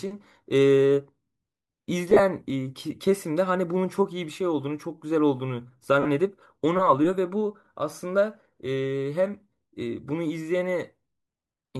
için e, izleyen e, ki- kesim de hani bunun çok iyi bir şey olduğunu çok güzel olduğunu zannedip onu alıyor. Ve bu aslında e, hem e, bunu izleyene